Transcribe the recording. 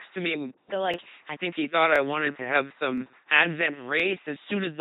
to me would go like, I think he thought I wanted to have some Advent race as soon as the